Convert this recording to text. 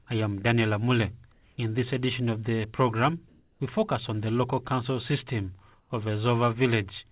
I am Daniel Amule. In this edition of the program, we focus on the local council system of Ezova Village